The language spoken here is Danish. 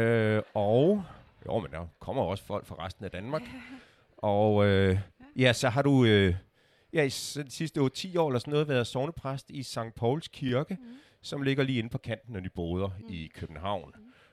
Øh, og jo, men der kommer også folk fra resten af Danmark. Og øh, ja, så har du øh, ja, i de sidste 10 år eller sådan noget været sovnepræst i St. Pauls Kirke, mm. som ligger lige inde på kanten af Nyboder mm. i København.